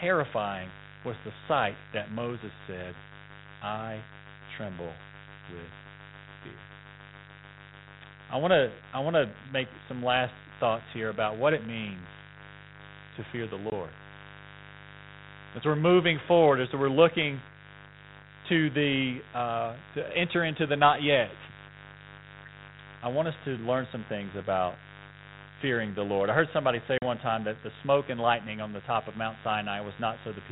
terrifying was the sight that Moses said, I tremble with fear. I want to I want to make some last thoughts here about what it means to fear the Lord. As we're moving forward, as we're looking to the uh, to enter into the not yet, I want us to learn some things about fearing the Lord. I heard somebody say one time that the smoke and lightning on the top of Mount Sinai was not so the